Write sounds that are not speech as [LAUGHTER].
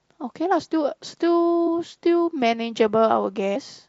okay lah still [NOISE] still still manageable I would guess